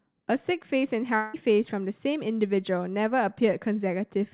a sick face and healthy face from the same individual never appeared consecutively